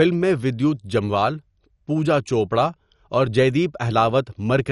film میں ودیوت جموال، پوجا چوپڑا اور جیدیپ اہلاوت مرکزی